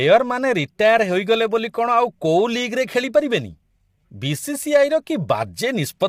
ପ୍ଲେୟରମାନେ retire ହେଇଗଲେ ବୋଲି କ'ଣ ଆଉ କୋଉ ଲିଗ୍‌ରେ ଖେଳିପାରିବେନି, ବି.ସି.ସି.ଆଇ. ର କି ବାଜେ ନିଷ୍ପତ୍ତି!